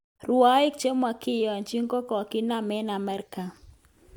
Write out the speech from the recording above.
Rwoik chemokiyonji kokokinam eng Amerika